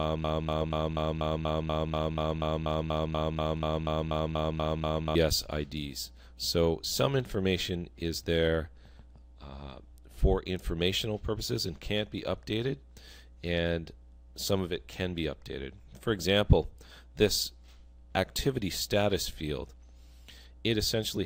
um, WBS IDs. So some information is there uh, for informational purposes and can't be updated, and some of it can be updated. For example, this activity status field, it essentially